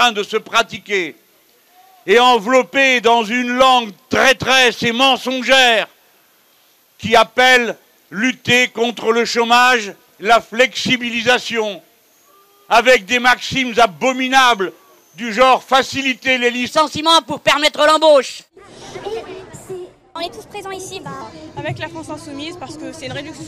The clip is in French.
de se pratiquer, et enveloppé dans une langue traîtresse et mensongère qui appelle lutter contre le chômage, la flexibilisation, avec des maximes abominables du genre faciliter les licenciements pour permettre l'embauche est tous présents ici bah, avec la France Insoumise parce que c'est une réduction